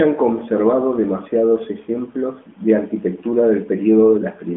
han conservado demasiados ejemplos de arquitectura del periodo de las